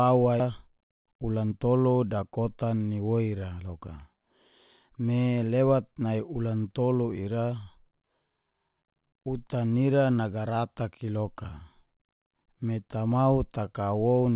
wawa ulan tolu dakotan ni woi ra loka. Me lewat nai ulan tolu ira utan ira nagaratak i loka. Me tamau taka woun